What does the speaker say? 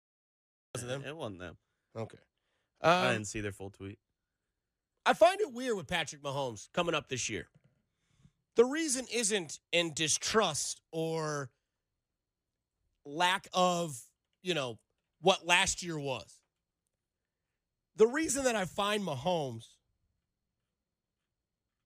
wasn't them? It wasn't them. Okay. Um, I didn't see their full tweet. I find it weird with Patrick Mahomes coming up this year the reason isn't in distrust or lack of, you know, what last year was. The reason that I find Mahomes